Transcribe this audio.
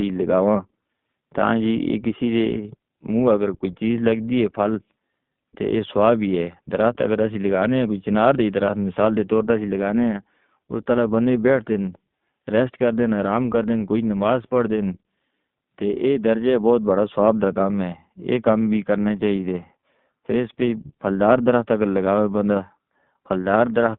لگاویں تاں جی کسی دے موں اگر کوئی چیز لگ دی ہے پھل تو یہ سواب ہی ہے۔ درخت اگر اسی لگانے ہیں کوئی چنار دے درخت مثال دے طور پر اسی لگانے ہیں، اس تلے بندے بیٹھ دن، ریسٹ کر دن، آرام کر دن، کوئی نماز پڑھ دن تے یہ درجے بہت بڑا سواب دا کام ہے۔ یہ کام بھی کرنے چاہی دے۔ پھر اس پھلدار درخت اگر لگاوے بندہ، پھلدار درخت